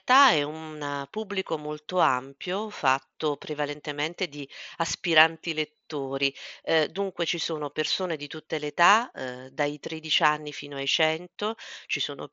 realtà è un eh, pubblico molto ampio, fatto prevalentemente di aspiranti lettori settori. Eh, dunque ci sono persone di tutte le età, eh, dai 13 anni fino ai 100, ci sono